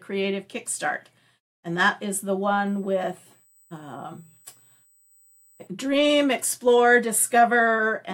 Creative Kickstart. And that is the one with um, Dream, Explore, Discover,